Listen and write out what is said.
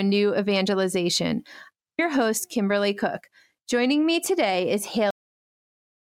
new evangelization. your host, Kimberly Cook. Joining me today is Haley